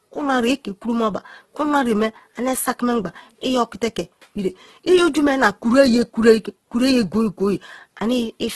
kunue ye i ke kuromaba, kunue yeme ane sakimengha i okite ke birie, i oju me na kura ye goye goye ane i